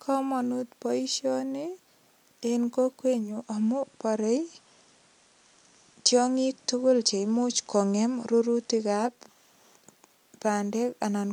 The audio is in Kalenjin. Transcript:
kamanut boisioni en kokwenyun amu borei tiongik tugul che imuch kongem rurutik ab bandek anan